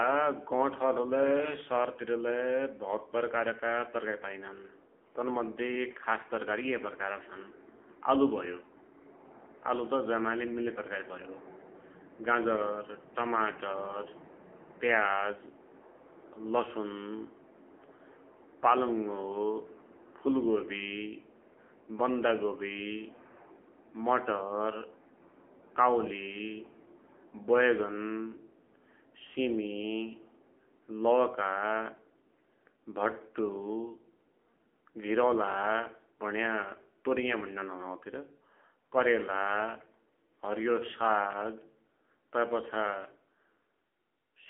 गौठरलै सहरतिरलै भौत प्रकारका तरकारी पाइनान् तन मध्ये खास तरकारी ये प्रकारका छन्ः आलु भयो, आलुत जैमाइलै मिल्या तरकारी भयो, गाजर, टमाटर, प्याज, लसुन, पालुङो, फुलगोवी, बन्दागोवी, मटर, काउली, बैगन, सीमी, लोका, भट्ट, घिरौला भुन्या तोरिया भुण्णान हमरा वा तिर, करेला, हरेयो साग, तै पाछा